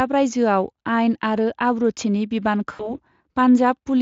रायजोआव आइन आरो आब्रुथिनि बिबानखौ पान्जाब